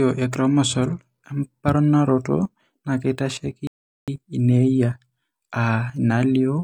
enchromosal emponaroto naa keitasheiki ineeyia aa inaalioo